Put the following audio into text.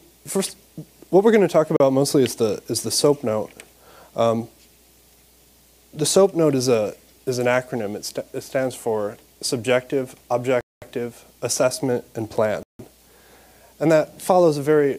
first, what we're going to talk about mostly is the, is the SOAP note. Um, the SOAP note is a, is an acronym. It, st- it stands for Subjective, Objective, Assessment, and Plan. And that follows a very,